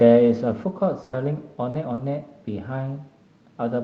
there is a food court selling Ondeh Ondeh behind Adalberto's